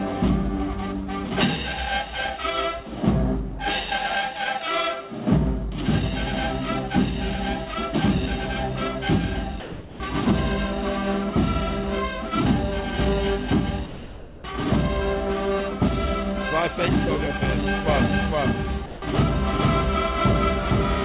war 6 oder 6 war.